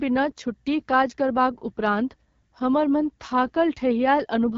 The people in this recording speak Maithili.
बिना छुट्टी काज करबाक उपरान्त हमर मन थाकल ठेहियायल अनुभव